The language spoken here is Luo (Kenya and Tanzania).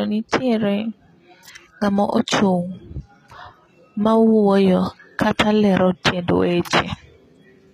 nitiere ng'ama ochung' ma wuoyo kata lero tiend weche